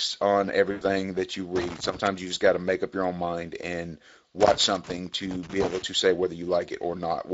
on everything that you read. Sometimes you just got to make up your own mind and watch something to be able to say whether you like it or not.